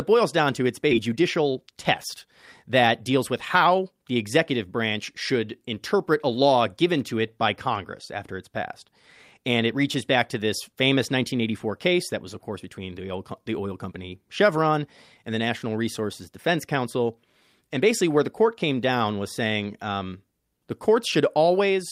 it boils down to, it's a judicial test that deals with how the executive branch should interpret a law given to it by Congress after it's passed. And it reaches back to this famous 1984 case that was, of course, between the oil, co- the oil company Chevron and the National Resources Defense Council. And basically, where the court came down was saying um, the courts should always